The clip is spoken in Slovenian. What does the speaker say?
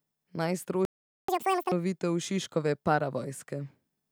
Najstrožje obsojam ustanovitev Šiškove paravojske.